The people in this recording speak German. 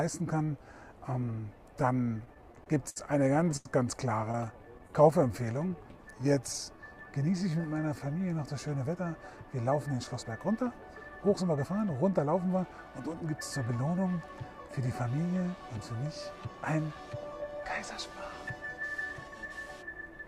leisten kann, ähm, dann gibt es eine ganz, ganz klare Kaufempfehlung. Jetzt genieße ich mit meiner Familie noch das schöne Wetter. Wir laufen den Schlossberg runter. Hoch sind wir gefahren, runter laufen wir und unten gibt es zur Belohnung für die Familie und für mich ein Kaiserschmarrn.